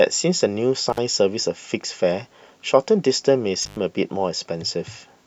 that since the new science service a fixed fare shorter distances may seem a bit more expensive